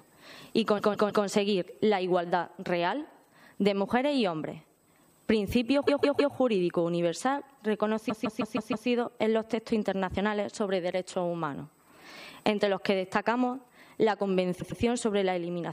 y conseguir la igualdad real de mujeres y hombres principio jurídico universal reconocido en los textos internacionales sobre derechos humanos, entre los que destacamos la Convención sobre la Eliminación